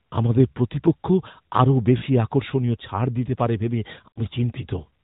আমাদের প্রতিপক্ষ আরও বেশি আকর্ষণীয় ছাড় দিতে পারে ভেবে চিন্তিত।